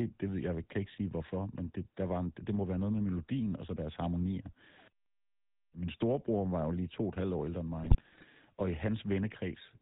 Det, det ved jeg, jeg kan ikke sige hvorfor, men det, der var en, det må være noget med melodien og så deres harmonier. Min storebror var jo lige to og et halvt år ældre end mig, og i hans vennekreds